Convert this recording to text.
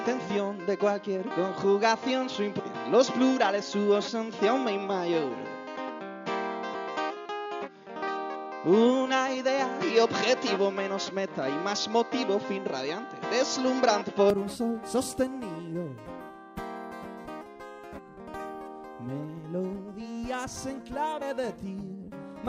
intención de cualquier conjugación, su importancia, los plurales, su ausencia, un mayor Una idea y objetivo menos meta y más motivo fin radiante, deslumbrante por un sol sostenido. Melodías en clave de ti,